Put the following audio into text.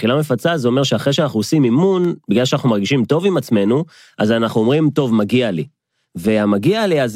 מפצה זה אומר שאחרי שאנחנו עושים אימון, בגלל שאנחנו מרגישים טוב עם עצמנו, אז אנחנו אומרים, טוב, מגיע לי. והמגיע לי הזה